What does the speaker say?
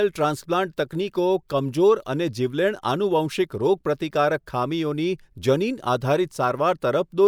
transplant તકનીકો કમજોર અને જીવલેણ આનુવંશિક રોગપ્રતિકારક ખામીઓની જનીન આધારિત સારવાર તરફ